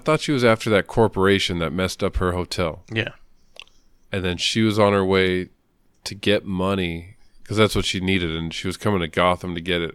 thought she was after that corporation that messed up her hotel yeah and then she was on her way to get money because that's what she needed and she was coming to gotham to get it